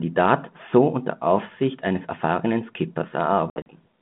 Kandidat so unter Aufsicht eines erfahrenen Skippers erarbeiten.